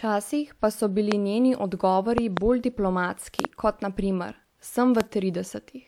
Včasih pa so bili njeni odgovori bolj diplomatski, kot na primer: 'Sem v tridesetih'.